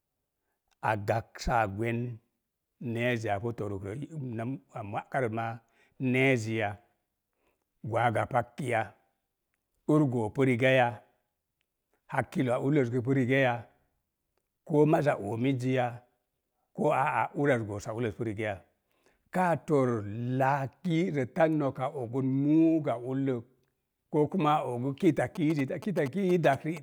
a gakp saa gwen ne̱ɛzi apu torkrə inam ma'karə maa, ne̱e̱ziya, gwaaga pakki ya? Ur goopu rigaya. Hakkiloa ulloz gə pu rigaya? Koo maza oomizziya? Koo aa a uraz goosa ulloz pu rigaya? Kaa tor laak ki'rə tan no̱k a ogun munga ullok, koo kuma a ogu kitakiizi da, kitakiyi i daks